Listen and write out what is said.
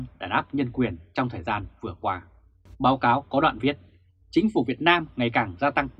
đàn áp nhân quyền trong thời gian vừa qua. Báo cáo có đoạn viết, chính phủ Việt Nam ngày càng gia tăng